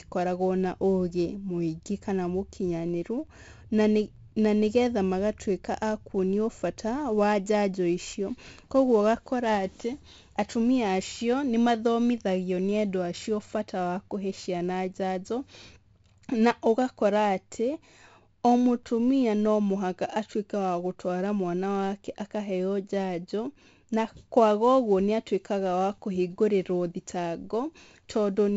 matikoragwo na ũgĩ mũingĩ kana mũkinyanĩru, na nĩ getha magatuĩka a kuonio bata wa njanjo icio. Kuũguo ũgakora atĩ, atumia acio nĩ mathomithagio nĩ andũ acio, bata wa kuhe ciana njanjo, na ũgakora atĩ o mũtumia no muhaka atuĩke wa gũtwara mwana wake akaheo njanjo. Na kwaga ũguo nĩatuĩkaga wa kũhingũrĩrwo thitango tondũ